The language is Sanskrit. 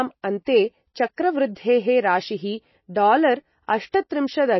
अन्ते चक्रवृद्धेः राशिः डालारअष्टत्रिंशदधिक